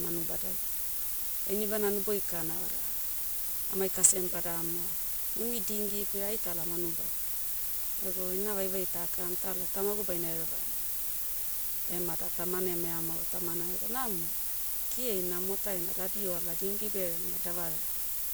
manubadai. Da inibana hanuboi kana vada, amai kasen brada amoroa, muimui dingi beh aitala manubada. Ego ina vaevae ta karam tala tamagu baina hereva hen. Ema da tama emea maoro tamana ego namo, key heina mota heina dadiho ala dingi beh, una davarai.